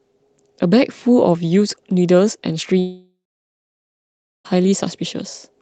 a bag full of used needles and syringes highly suspicious